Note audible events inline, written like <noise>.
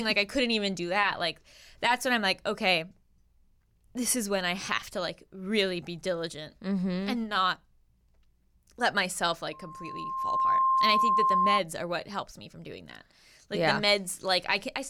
like I <laughs> couldn't even do that. Like that's when I'm like, okay, this is when I have to like really be diligent mm-hmm. and not let myself like completely fall apart. And I think that the meds are what helps me from doing that. Like yeah. the meds, like I can, I